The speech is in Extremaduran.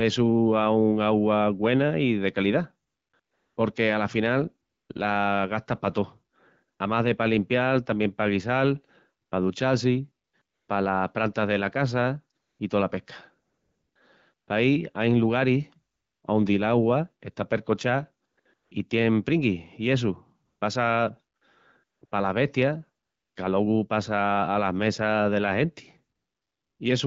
l'acessu a un áugua güena i de calidá. Porque ala final la gastas pa tó, amás de pa limpial tamién pa guisal, pa duchal-si, palas prantas dela casa i tola pesca. Paí áin lugaris ondi l'áugua está percochá i tié pringuis i essu pasa palas bestias que alogu pasa alas mesas dela genti. I